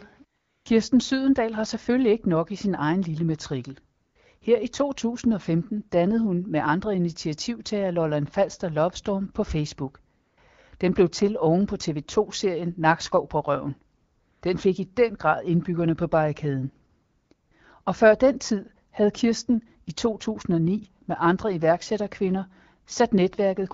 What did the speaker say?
Kirsten Sydendal har selvfølgelig ikke nok i sin egen lille matrikel. Her i 2015 dannede hun med andre initiativtager Lolland Falster Lovestorm på Facebook. Den blev til oven på TV2-serien Nakskov på røven. Den fik i den grad indbyggerne på barrikaden. Og før den tid havde Kirsten i 2009 med andre iværksætterkvinder sat netværket